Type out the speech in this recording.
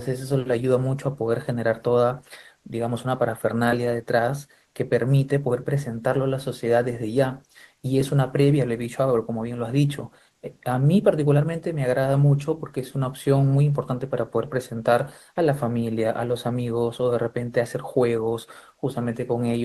eso le ayuda mucho a poder generar toda, digamos, una parafernalia detrás que permite poder presentarlo a la sociedad desde ya. Y es una previa, lo he dicho ahora, como bien lo has dicho eh, A mí particularmente me agrada mucho porque es una opción muy importante para poder presentar a la familia, a los amigos o de repente hacer juegos justamente con ellos